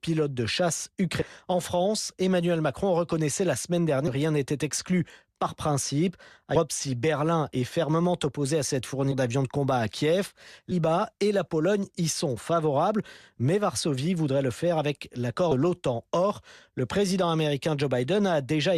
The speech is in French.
pilotes de chasse ukrainiens. En France, Emmanuel Macron reconnaissait la semaine dernière rien n'était exclu par principe. Ailleurs Europe, si Berlin est fermement opposé à cette fourniture d'avions de combat à Kiev, les Pays-Bas et la Pologne y sont favorables, mais Varsovie voudrait le faire avec l'accord l'OTAN. Or, le président américain Joe Biden a déjà